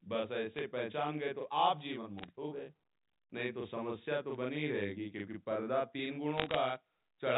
बस ऐसे पहचान गए तो आप जीवन मुक्त हो गए नहीं तो समस्या तो बनी रहेगी क्योंकि पर्दा तीन गुणों का चढ़ा